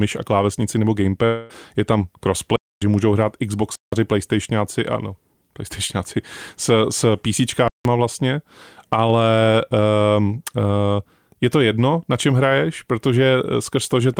myš a klávesnici nebo gamepad. Je tam crossplay, takže můžou hrát Xboxáři, PlayStationáci, ano, PlayStationáci, s, s PCčkářema vlastně, ale uh, uh, je to jedno, na čem hraješ, protože eh, skrz to, že ta